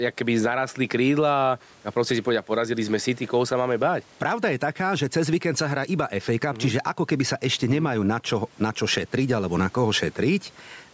keby zarastli krídla a proste si povedia, porazili sme City, koho sa máme báť. Pravda je taká, že cez víkend sa hrá iba FA Cup, mm. čiže ako keby sa ešte nemajú na čo, na čo šetriť alebo na koho šetriť. E,